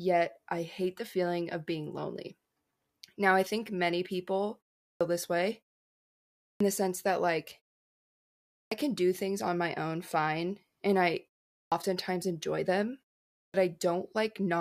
yet I hate the feeling of being lonely. Now, I think many people feel this way the sense that like I can do things on my own fine and I oftentimes enjoy them, but I don't like not